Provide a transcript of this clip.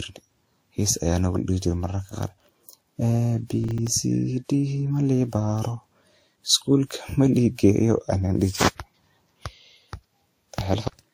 jirne si aan uxifdino oo aay maskaxdeyda ugasho